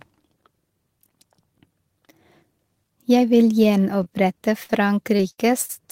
- Jeg vil gjenopprette Frankrikes